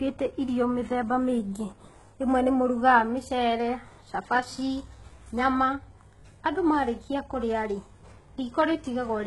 mũrugĩte irio mĩthemba mĩingĩ. Rĩmwe nĩmũrugaga; mĩcere, cabaci, nyama. Andũ marĩkia kũrĩa-rĩ, rĩko rĩtĩgagwo